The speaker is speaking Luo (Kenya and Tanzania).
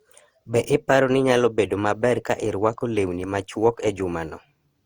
Be iparo ni nyalo bedo maber ka irwako lewni machuok e jumano?